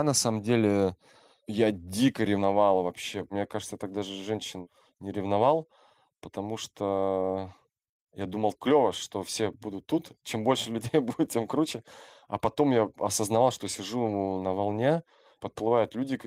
на самом деле, я дико ревновал вообще. Мне кажется, я тогда даже женщин не ревновал, потому что я думал, клево, что все будут тут. Чем больше людей будет, тем круче. А потом я осознавал, что сижу на волне, подплывают люди